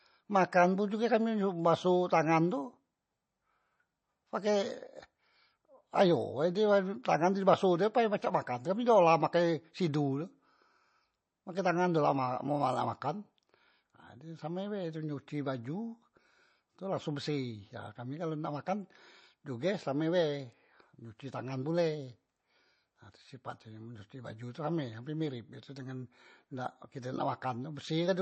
Makan pun juge kami njuk basoh tangan tu pakai ayo, jadi man tangan di basoh day pai pacak makan, kami dak olah makai sidol, makai tangan tu la ma mun la makan, ha jadi same be tu nyuci baju langsung berseh, ha kami kak la nak makan juge same bae nyuci tangan pule, ha tu sipat e men nyuci baju same hamper mirep ye tu dengan dak kite nak makan tu berseh ka